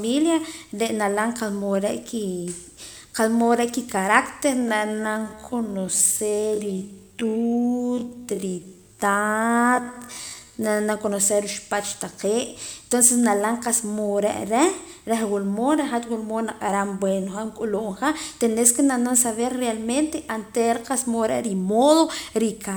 familia re' nalam qa' mood re' ki qa'sa mood re' ki caracter reh na'nam conocer rituut ritaat na'nam conocer ruxpach taqee' tonce nalam qa'sa mood re' reh reh wula mood reh hat wula mood naq'aram bueno han nk'ulumja tenes ke na'anam saber realmente anteera qa'sa mood re' ri modo ri